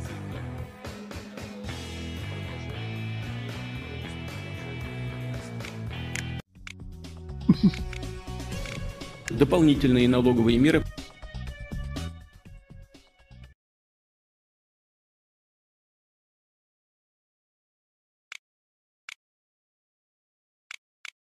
Дополнительные налоговые меры